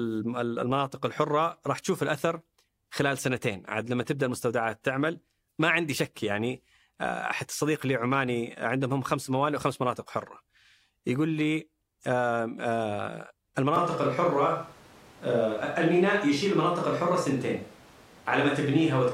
المناطق الحره راح تشوف الاثر خلال سنتين عاد لما تبدا المستودعات تعمل ما عندي شك يعني آه، حتى صديق لي عماني عندهم هم خمس موانئ وخمس مناطق حره يقول لي آه، المناطق الحره آه، الميناء يشيل المناطق الحره سنتين على ما تبنيها